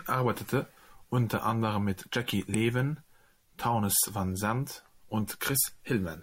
arbeitete unter anderem mit Jackie Leven, Townes Van Zandt und Chris Hillman.